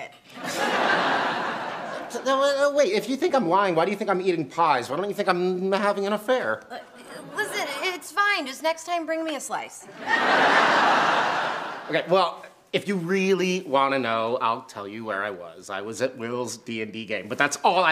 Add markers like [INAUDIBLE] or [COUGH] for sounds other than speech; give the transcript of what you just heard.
it. [LAUGHS] no, wait, if you think I'm lying, why do you think I'm eating pies? Why don't you think I'm having an affair? Uh, listen, it's fine. Just next time, bring me a slice. okay, well, if you really want to know, I'll tell you where I was. I was at Wil's D&D game, but that's all I